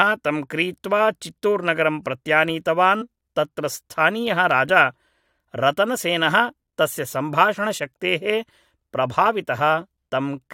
तं क्रीत्वा चितूर् नगरं प्रत्यानीतवान् तत्र स्थानीयः राजा रतनसेनः तस्य सम्भाषणशक्तेः प्रभावितः तं